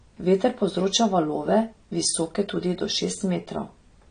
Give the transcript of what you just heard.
Veter povzroča valove, visoke tudi do šest metrov.